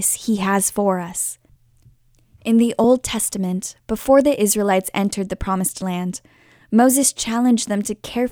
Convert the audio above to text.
he has for us. In the Old Testament, before the Israelites entered the Promised Land, Moses challenged them to carefully